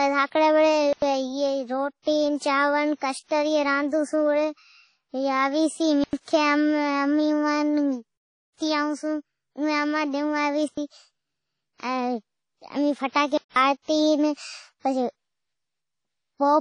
چانور ، کسٹر کھانئون چھون این کجھ منکھین آوی چھے ، اوین امان ٖڈیئی چھےامین اوان ڈئون چھون فٹاکی فوب